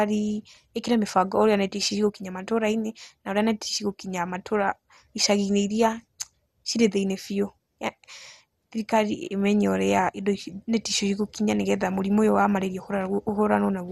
ĩkĩre mĩbango ũrĩa neti ici cigũkinya matũũra-inĩ na ũrĩa neti cigũkinya matũũra icagi-inĩ iria cirĩ thĩiniĩ biũ, thirikari ĩmenye ũrĩa indo ici, neti ici igũkinya nĩgetha mũrimũ ũyũ wa marĩria ũhũranwo naguo